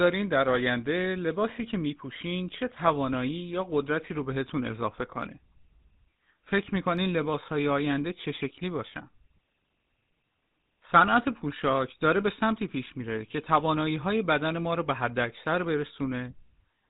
دارین در آینده لباسی که میپوشین چه توانایی یا قدرتی رو بهتون اضافه کنه؟ فکر میکنین لباس های آینده چه شکلی باشن؟ صنعت پوشاک داره به سمتی پیش میره که توانایی های بدن ما رو به حد اکثر برسونه،